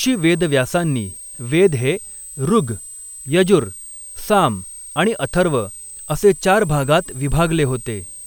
वेदव्यासांनी वेद हे ऋग्, यजुर्, साम आणि अथर्व असे चार भागांत विभागले होते.